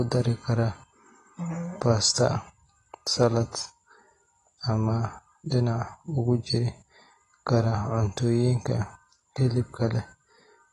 dari karaa pasta, salads, ama dhinac uga jiri kara cuntooyinka hilibka leh.